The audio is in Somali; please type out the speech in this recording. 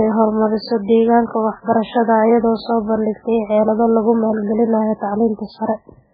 horumariso deegaanka waxbarashada iyadoo soo bandhigtay xeelado lagu maalgalinayo tacliinta sare.